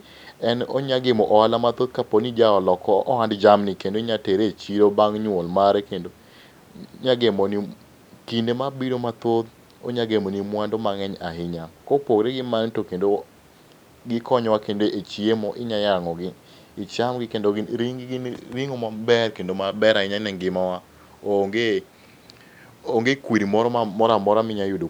en onyalo gemo ohala mathoth ka in jago ohand jamni, kendo inyalo tere ichiro bang' nyuol margi, onya gemoni kinde mabiro mathoth onya gemo i mwandu mang'eny ahinya. Kopogore gi mano to kendo gikonyowa kendo e chiemo. Inya yang'o gi, ichamgi kendo ring gi gin ring'o maber kendo maber ahinya ne ngimawa. Onge, onge kwiri moro amora minyalo yudo